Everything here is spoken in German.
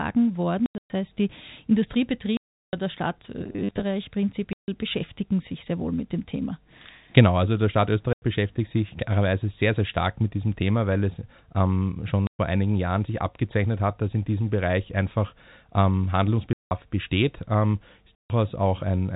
worden. Das heißt, die Industriebetriebe der Staat äh, Österreich prinzipiell beschäftigen sich sehr wohl mit dem Thema. Genau, also der Staat Österreich beschäftigt sich klarerweise sehr, sehr stark mit diesem Thema, weil es ähm, schon vor einigen Jahren sich abgezeichnet hat, dass in diesem Bereich einfach ähm, Handlungsbedarf besteht. Ähm, ist durchaus auch ein,